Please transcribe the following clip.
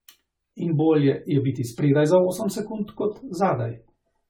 In bolje je biti spredaj za osem sekund, kot zadaj.